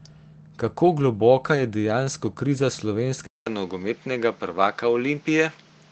Kako globoka je dejansko kriza slovenskega nogometnega prvaka Olimpije?